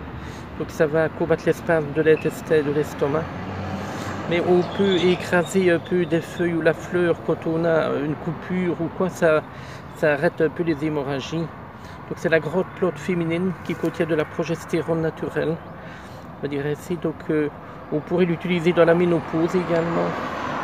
donc ça va combattre l'espace de l'intestin et de l'estomac. Mais on peut écraser un peu des feuilles ou la fleur quand on a une coupure ou quoi, ça, ça arrête un peu les hémorragies. Donc c'est la grande plante féminine qui contient de la progestérone naturelle, on va dire ainsi. Donc euh, on pourrait l'utiliser dans la ménopause également.